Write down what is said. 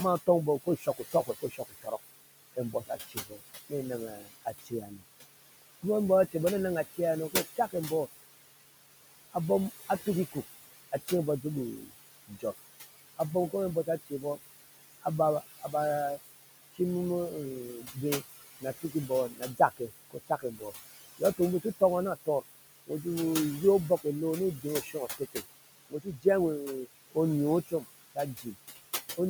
Amma atɔŋbɔ koo ushok utɔhwe hɛɛ imbɔɔ sha acebɔ ni eŋe aceihano kuma imbɔɔ sha acebɔ ni nɛŋ aceihano ko cak imbɔɔ abom atuk ikuk acebɔ ajeebɔ ujos, abom eimbɔɔ sha cebɔɔ aba ashim obe ni atuk imbɔɔ ni. a jakke ko vak imbɔɔ. iyɔi ituk bik shu utɔŋŋo ni atɔɔr uriiobɔk elo ni udee o oshɔɔ otekpe, iŋo shu jeeŋo onyocom sha ajin